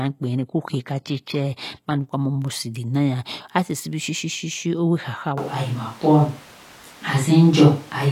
kpenamkpen okeh ha che chee mando amoh siiddhk danyah ah si si si oweh okho kha oh ayina kwo azin jona ayomah